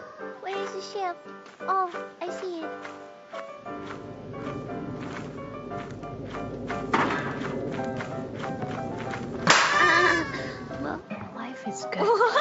Feels good.